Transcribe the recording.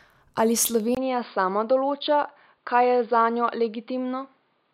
Ali Slovenija sama določa, kaj je zanjo legitimno?